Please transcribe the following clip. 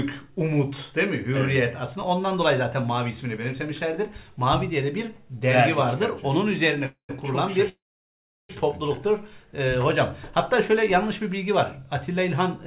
umut değil mi? Hürriyet. Evet. Aslında ondan dolayı zaten mavi ismini benimsemişlerdir. Mavi diye de bir dergi Dergi vardır. Dergi. Onun üzerine kurulan bir topluluktur e, hocam. Hatta şöyle yanlış bir bilgi var. Atilla İlhan